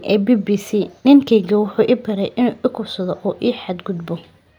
ee BBC: 'Ninkaayga wuxuu i baray inuu i kufsado oo i xadgudbo.'